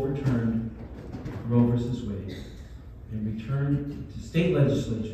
overturned Roe versus Wade and returned to state legislatures